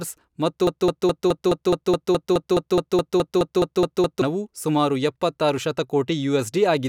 ಮತ್ತು ಸುಮಾರು ಎಪ್ಪತ್ತಾರು ಶತಕೋಟಿ ಯುಎಸ್ಡಿ ಆಗಿದೆ.